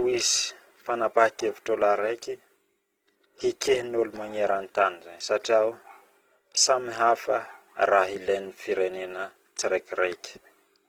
hoisy ny fanapahankevitra olo araiky ikehiny olo magnerantany satria samihafa raha ilainy firerena tsiraikiraiky